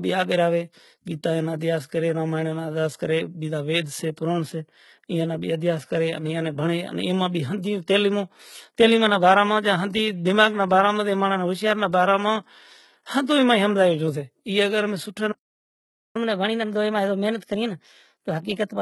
بھی آگڑ آوے۔ پیتائے نا ادھیاس کرے نا مائیڑے نا ادھیاس کرے بیجا ویدھ سے پوڑن سے ایانا بھی ادھیاس کرے۔ ایانا بھی بھنڑے۔ اینا بھی ھدیوں تیلیم موں، تیلیم مانا باراں ما جا ھدی، دماغ نا باراں ما جا اے ماڑاں ھوشیار نا باراں ما۔ ھتوں ایما ھمجائے لیو سے۔ ایاں اگر میں سوٹھو موں نا بھڑین آ دوئے ما محنت کریئن تہ حقیقت